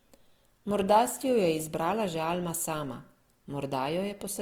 Morda si jo je izbrala že Alma sama, morda jo je